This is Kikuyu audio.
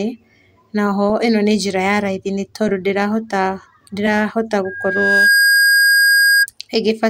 na oho nĩ njĩra ya raithĩ nĩ tondũ ndĩrahota, ndĩrahota gũkorwo, ĩgĩbatara